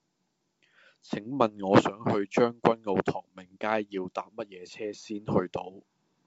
請問我想去將軍澳唐明街要搭乜嘢車先去到